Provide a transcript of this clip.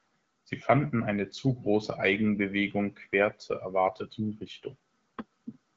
Sie fanden eine zu große Eigenbewegung quer zur erwarteten Richtung.